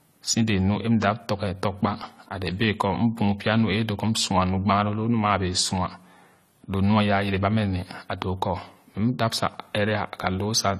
tɔrge tɔkpa ale bee kɔ m buum pya wa doo kɔ m sua nu gbaaloo lu nu maa bee sua lo nɔa ɛya nyere ba mɛ le adoo kɔ m da sa ɛrɛ aga lo sa